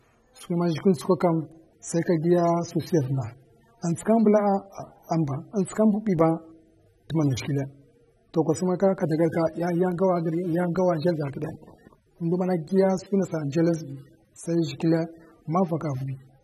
skwi man zhikle tsikaka sai ka gi sosiya a vina intsi kad mbila'a amba intsikad ambilaba t'mana zhikle to kosmaka kada gwa ka yaman igowa a nzalga kide ndo mana a giskwi innasa zhikle man vaka vibi